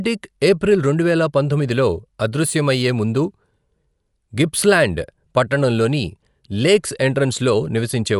పాంటిక్ April రెండువేల పంతొమ్మిదిలో అదృశ్యమయ్యే ముందు గిప్స్ల్యాండ్ పట్టణంలోని లేక్స్ ఎంట్రన్స్లో నివసించేవారు.